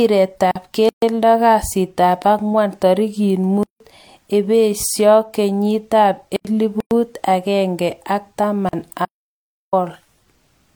mbiretap geldo kasitap ang'wan, tarik muut ebeeso kenyit ap elput agenge ak taman sokol